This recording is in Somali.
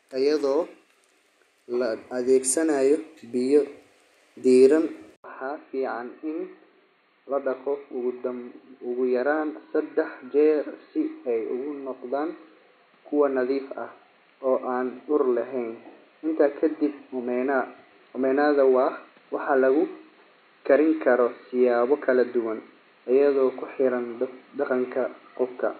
oo la adhegsanaya in la daqo, inta kadiib omena waxaa lagu karin karaa